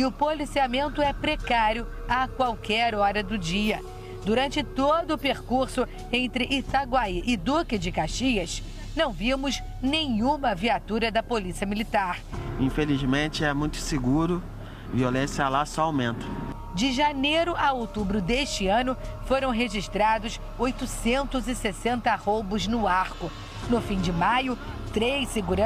o policiamento é precário a qualquer hora do dia. Durante todo o percurso entre Itaguaí e Duque de Caxias, não vimos nenhuma viatura da Polícia Militar. Infelizmente é muito seguro, violência lá só aumenta. De janeiro a outubro deste ano, foram registrados 860 roubos no arco. No fim de maio, três seguranças